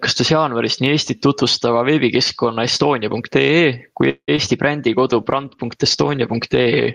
avalikustas jaanuaris nii Eestit tutvustava veebikeskkonna estonia.ee kui Eesti brändi kodu brand.estonia.ee.